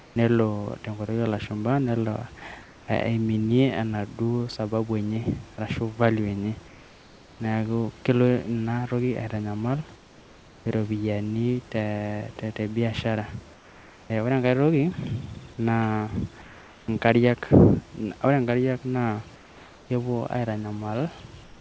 Nelo tenkoitoi olashumpa aiminie enaduo sababu enye, arashu value enye. Neeku kelo ina toki aitanyamal iropiyiani tebiashara. Eh ore enkae toki, naa inkariak. Ore nkariak naa kepuo aitanyamal